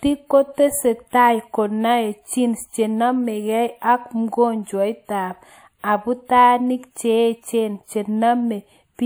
kotesetae konai genes chenamekei ak mokoknjotab aputanik cheechen chename